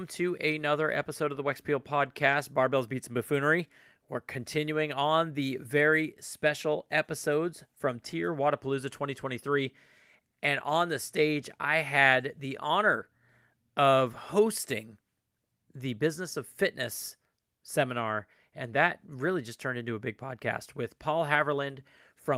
to another episode of the Wex Peel Podcast, Barbells, Beats, and Buffoonery. We're continuing on the very special episodes from TYR Wodapalooza 2023. And on the stage, I had the honor of hosting the Business of Fitness seminar. And that really just turned into a big podcast with Paul Haverland from